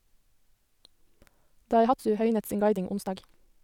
Daihatsu høynet sin guiding onsdag.